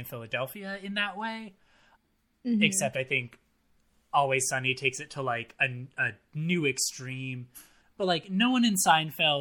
in Philadelphia in that way. Mm-hmm. Except I think Always Sunny takes it to like a, a new extreme. But like no one in Seinfeld